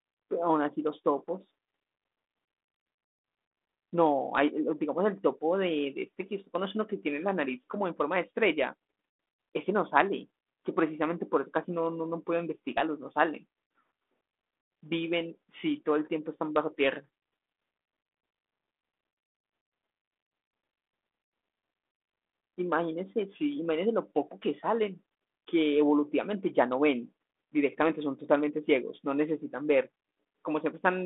aún así los topos? No, hay, eh, digamos el topo de, de este que usted conoce, uno que tiene la nariz como en forma de estrella. Ese no sale, que precisamente por eso casi no, no, no puedo investigarlos, no salen. Viven, sí, todo el tiempo están bajo tierra. Imagínense, sí, imagínense lo poco que salen, que evolutivamente ya no ven, directamente son totalmente ciegos, no necesitan ver. Como siempre están